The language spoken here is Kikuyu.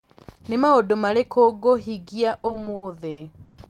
Nĩ maũndũ marĩkũ ngũhingia ũmũthĩ